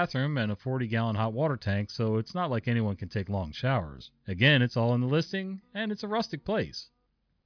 bathroom and a 40 gallon hot water tank, so it's not like anyone can take long showers. Again, it's all in the listing, and it's a rustic place.